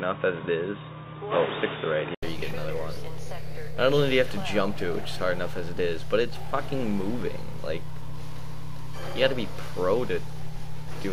enough as it is. Oh, sixth to right here, you get another one. Not only do you have to jump to it, which is hard enough as it is, but it's fucking moving. Like, you gotta be pro to do